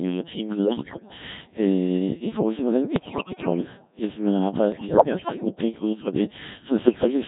eller teamledelse uh, i forhold til, hvordan vikingerne gjorde det. De har simpelthen arbejdet, lavet deres egen model ud fra det. Så selvfølgelig